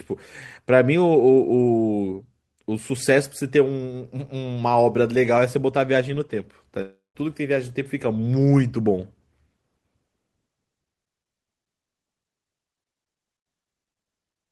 tipo, pra mim o, o, o, o sucesso pra você ter um, um- uma obra legal é você botar viagem no tempo, tá Tudo que tem viagem no tempo fica muito bom.